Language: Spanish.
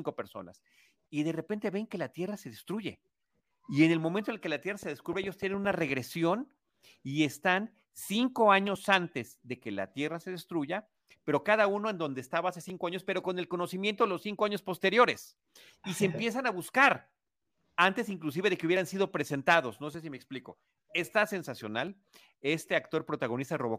personas. Y de repente ven que la Tierra se destruye. Y en el momento en el que la Tierra se descubre, ellos tienen una regresión y están cinco años antes de que la Tierra se destruya, pero cada uno en donde estaba hace cinco años, pero con el conocimiento de los cinco años posteriores. Y se empiezan a buscar, antes inclusive de que hubieran sido presentados, no sé si me explico está sensacional. Este actor protagonista de